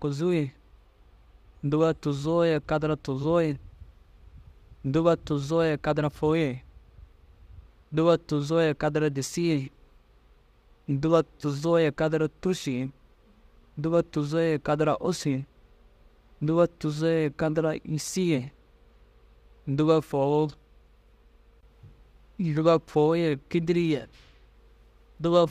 disii ye, dûba tuzoo ye kadara tûrusu ye, dûba tuzoo ye kadara ussu ye, dûba tuzoo ye kadara yîsii ye, dûba fôu. Dûba fôu ye kîdiri ye, dûba